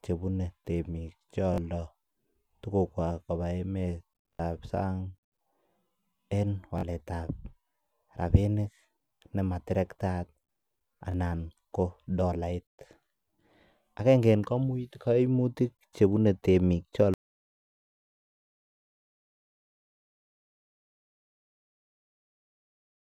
chebune temik che oldo tukukwak koba emet ab sang en waletab rabinik nema terkatayat anan ko dollait. Agenge en komutik chebune temik chon